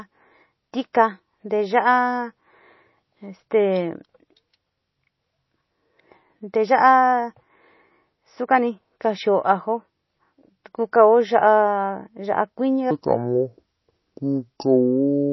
tika, ndee ya'á este, ndee ya'á xukani kaxuó ajo kuu kaó ya'á, ya'á kuiniña kaó kuu káo